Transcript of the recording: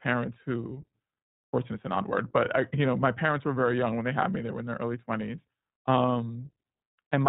parents who fortunate is an odd word, but I, you know, my parents were very young when they had me. They were in their early 20s. Um, and